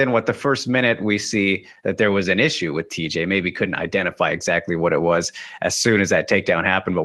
what the first minute we see that there was an issue with TJ. Maybe couldn't identify exactly what it was as soon as that takedown happened, but